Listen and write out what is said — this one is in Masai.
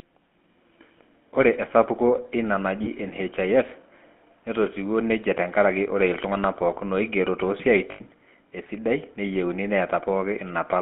ore esapuko ina naji nhif netotiwuo neija tenkaraki ore iltung'anak pooki ooigerro toosiatin esidai neyieuni neeta pooki ina